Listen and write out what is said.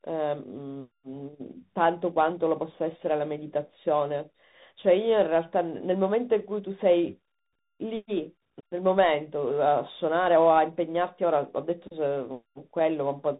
ehm, mm, tanto quanto lo possa essere la meditazione. Cioè io in realtà n- nel momento in cui tu sei lì, nel momento a suonare o a impegnarti, ora ho detto se- quello, ma può,